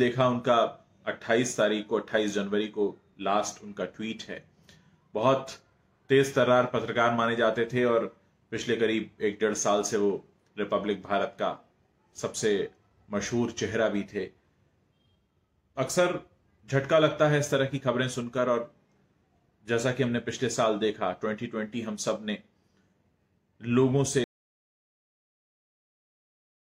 देखा उनका 28 तारीख को 28 जनवरी को लास्ट उनका ट्वीट है बहुत तेज तरार पत्रकार माने जाते थे और पिछले करीब एक डेढ़ साल से वो रिपब्लिक भारत का सबसे मशहूर चेहरा भी थे अक्सर झटका लगता है इस तरह की खबरें सुनकर और जैसा कि हमने पिछले साल देखा 2020 हम सब ने लोगों से